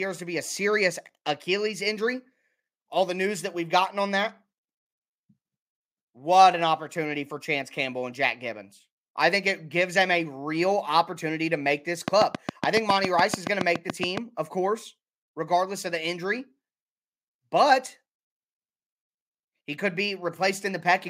appears to be a serious Achilles injury, all the news that we've gotten on that, what an opportunity for Chance Campbell and Jack Gibbens. I think it gives them a real opportunity to make this club. I think Monty Rice is going to make the team, of course, regardless of the injury, but he could be replaced in the pecking